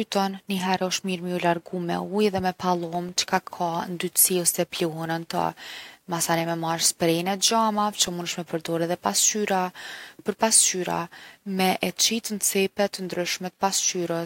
zhytun nihere osht mirë me ju largu me ujë edhe me pallomë çka ka ndytsi ose pluhun n’to. Masanej me marr sprejin e xhamave që munesh me përdor pasqyra- për pasqyra me e qit n’cepe t’ndryshme t’pasqyrës